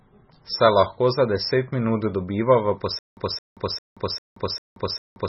Se lahko za deset minut dobiva v posebni